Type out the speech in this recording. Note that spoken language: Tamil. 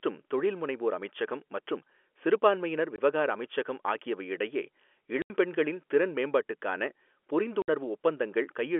மற்றும் தொழில் முனைவோர் அமைச்சகம் மற்றும் சிறுபான்மையினர் விவகார அமைச்சகம் ஆகியவை இடையே இளம் பெண்களின் திறன் மேம்பாட்டுக்கான புரிந்துணர்வு ஒப்பந்தங்கள்